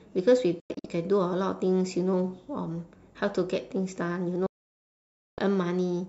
because with that you can do a lot things you know um how to get things done you know earn money